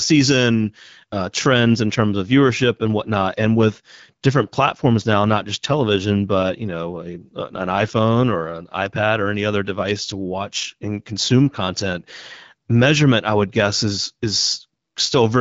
season uh, trends in terms of viewership and whatnot. And with different platforms now, not just television, but you know a, an iPhone or an iPad or any other device to watch and consume content, measurement, I would guess, is is still very